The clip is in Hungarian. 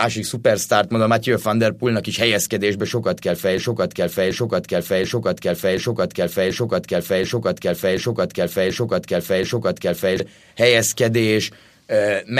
másik szupersztárt mondom, Matthew van der Poolnak is helyezkedésbe sokat kell fejlődni, helyezkedés,